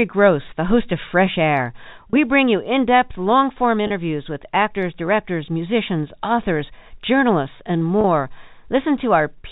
Gross, the host of Fresh Air. We bring you in depth, long form interviews with actors, directors, musicians, authors, journalists, and more. Listen to our